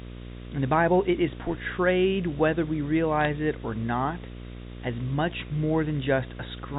In the Bible, it is portrayed, whether we realize it or not, as much more than just a scrawny